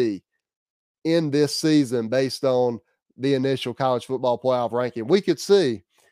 in this season based on the initial college football playoff ranking. We could see